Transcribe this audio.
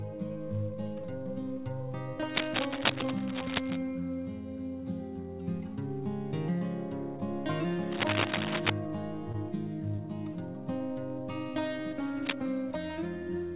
Música